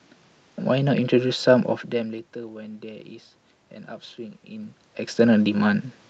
why not introduce some of them later when there is an upswing in external demand